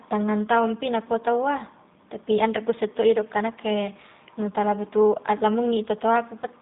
attangang tahunpi nakua taua, tapi anre kusse to iya do ka nakke nu tala butuh alamungi totoaku